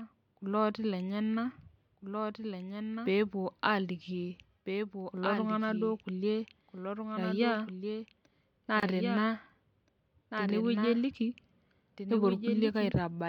ilooti lenyenal pee epuo aaliki kulo tunganak, kulie rayiaa naa tene wueji eliki. nepuo irkuliek aitabaya